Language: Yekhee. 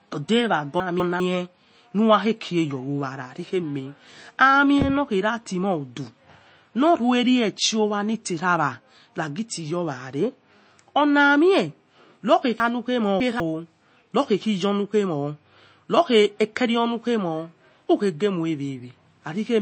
edewa gona amie lughi yo owara khair enie amrie moghewodiu, caire ehi owa lise rawa regia yowa ola amie horghe era lughe mor norghe iyo lumo hoighe ikeyo highe mo ughe kemio ekeyo wewe. Khari